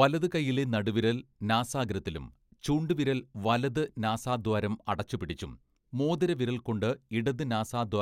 വലതുകൈയിലെ നടുവിരൽ നാസാഗ്രത്തിലും ചൂണ്ടുവിരൽ വലത് നാസാദ്വാരം അടച്ചു പിടിച്ചും മോതിരവിരൽകൊണ്ട് ഇടത് നാസാദ്വാരവും